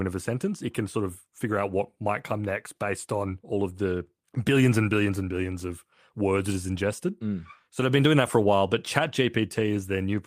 of a sentence, it can sort of figure out what might come next based on all of the billions and billions and billions of words it has ingested. Mm. So they've been doing that for a while, but ChatGPT is their new